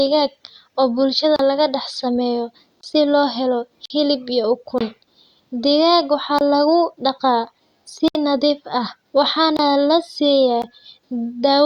digag oo bulshada lagadax sameyo si lohelo hilib uyo ukun , digag waxaa lugudaqaah si nadif ah waxaa na lasiyaah